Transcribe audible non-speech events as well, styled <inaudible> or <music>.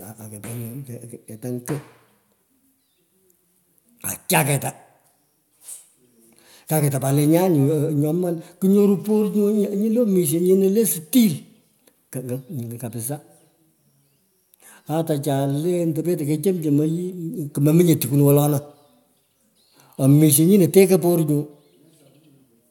akepha nyu ketany ko ake oketa. keaneta nyo lenyae nyoman. Kenyoku por kigh kighyale misho nyi le stil <hesitation> kapisaa. Ata cha lentei petei hechomchome. Kumominge. tukwun welana omisha nyinu tekei por ngu,